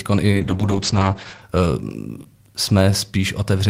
i do budoucna eh, jsme spíš